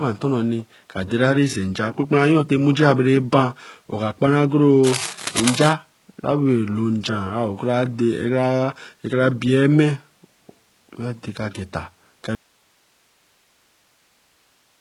moji abera ban ekparengoro nja abe elo nja